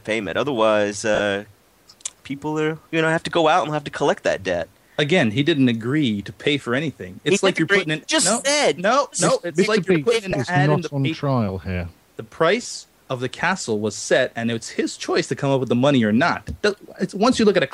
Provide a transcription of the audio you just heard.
payment. Otherwise, uh, people are you know have to go out and have to collect that debt. Again, he didn't agree to pay for anything. It's he like you're putting an just no, said no no. It's, like you're putting an ad in the on trial here. The price of the castle was set, and it's his choice to come up with the money or not. It's, once you look at a